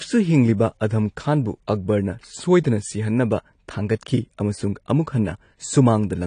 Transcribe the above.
ꯍꯤꯡꯂꯤꯕ, ꯑꯙꯝ ꯈꯥꯟꯕꯨ ꯑꯛꯕꯔꯅ ꯁꯣꯏꯗꯅ ꯁꯤꯍꯟꯅꯕ ꯊꯥꯡꯒꯠꯈꯤ ꯑꯃꯁꯨꯡ ꯑꯃꯨꯛ ꯍꯟꯅ ꯁꯨꯃꯥꯡꯗ